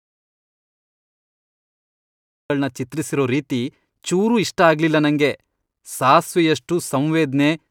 ವಿಷ್ಯಗಳ್ನ ಚಿತ್ರಿಸಿರೋ ರೀತಿ ಚೂರೂ ಇಷ್ಟ ಆಗ್ಲಿಲ್ಲ ನಂಗೆ. ಸಾಸ್ವೆಯಷ್ಟೂ ಸಂವೇದ್ನೆ,